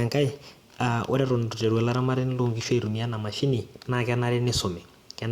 enkai ore eton eitu olaramatani loonkishu aitumiya ena mashini naa kenare